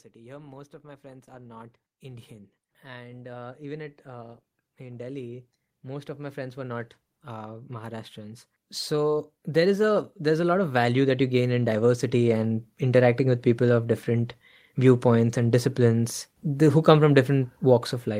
Here, most of my friends are not Indian, and uh, even at uh, in Delhi, most of my friends were not uh, Maharashtrians. So there is a there's a lot of value that you gain in diversity and interacting with people of different viewpoints and disciplines the, who come from different walks of